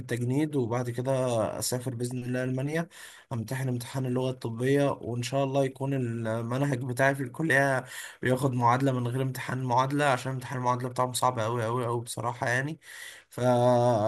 التجنيد وبعد كده اسافر باذن الله المانيا امتحن امتحان اللغه الطبيه وان شاء الله يكون المنهج بتاعي في الكليه بياخد معادله من غير امتحان معادله عشان امتحان المعادله بتاعهم صعب قوي قوي قوي بصراحه يعني ف